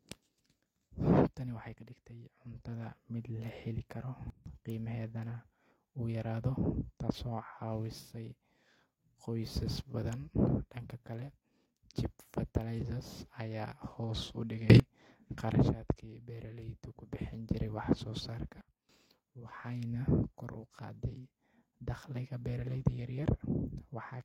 tani wexey ka dhigte cuntada mid la heli karo, qimahedana u yaraday tasoo cawisay qoysas badan. dhanka kale, (cheap fertilizers) aya hoos u dhige qarashadki beraleyda ku bixin jireen wax soo sarka, wexeyna kor u qade dakhliga beralleyda yaryar. waxa